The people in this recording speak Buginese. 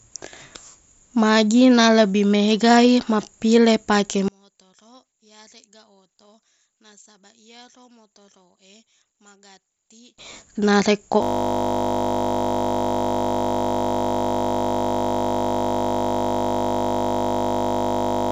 Magina lebih megai mappile pake motoroq iyareqga oto nasabaq iyero motoroq e magattiq narekko